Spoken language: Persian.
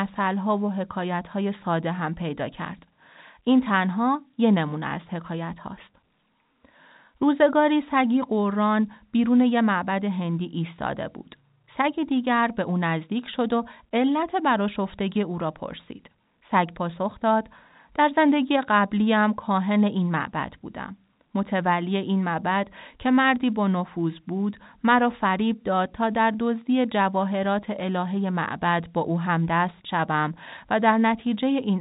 ها و حکایت های ساده هم پیدا کرد. این تنها یه نمونه از حکایت هاست. روزگاری سگی قرآن بیرون یه معبد هندی ایستاده بود. سگ دیگر به او نزدیک شد و علت براشفتگی او را پرسید. سگ پاسخ داد در زندگی قبلیم کاهن این معبد بودم. متولی این معبد که مردی با نفوذ بود مرا فریب داد تا در دزدی جواهرات الهه معبد با او همدست شوم و در نتیجه این